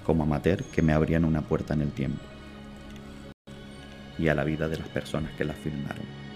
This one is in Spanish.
como amateur que me abrían una puerta en el tiempo y a la vida de las personas que las filmaron.